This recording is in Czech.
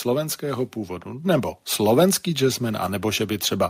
slovenského původu, nebo slovenský jazzman, anebo že by třeba